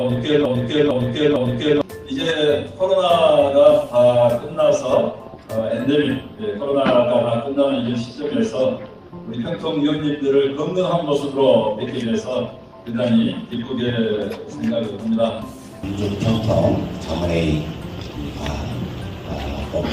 이제 코로나가 다 끝나서 어, 엔데믹 예, 코로나가 다 끝나는 이 시점에서 우리 평통 위원님들을 건강한 모습으로 뵙게 돼서 대단히 기쁘게 생각이 듭니다. 민족 평통 정의가